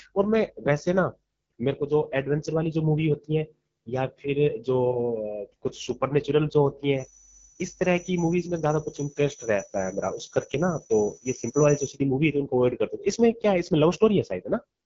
और मैं वैसे ना मेरे को जो एडवेंचर वाली जो मूवी होती है या फिर जो अ, कुछ सुपरनेचुरल जो होती है इस तरह की मूवीज में ज्यादा कुछ इंटरेस्ट रहता है मेरा उस करके ना तो ये सिंपल वाली जो सीधी मूवी है तो उनको अवॉइड करते थे इसमें क्या है इसमें लव स्टोरी है शायद है ना